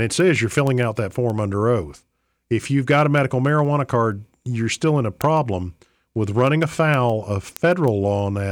it says you're filling out that form under oath. If you've got a medical marijuana card, you're still in a problem with running afoul of federal law on that